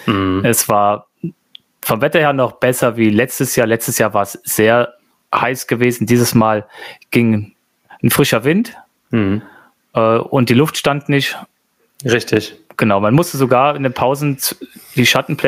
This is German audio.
Mhm. Es war vom Wetter her noch besser wie letztes Jahr. Letztes Jahr war es sehr heiß gewesen. Dieses Mal ging ein frischer Wind mhm. äh, und die Luft stand nicht. Richtig. Genau, man musste sogar in den Pausen die Schattenplätze